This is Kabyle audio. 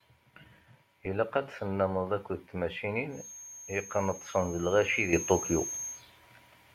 Ilaq ad tennameḍ akked d tmacinin iqqneṭsen d lɣaci di Tokyo.